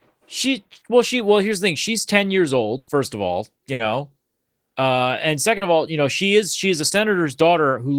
She, well, she, well, here's the thing. She's 10 years old, first of all, you know, uh, and second of all, you know, she is she is a senator's daughter who